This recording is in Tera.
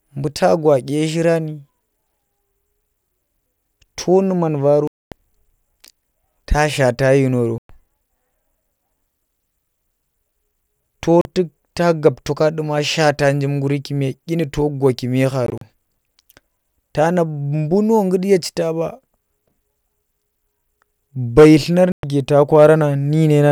mbuu ta gwa dye shirani, to nu manvaro ta shaata dyinuro to tuk ta gab to ka ɗuma shaata njiv gguri kumo dyino gwaki me kharo tana mbuuno nggut ye chita ɓa bai dlunar nuke ta kwaara na nudyinu na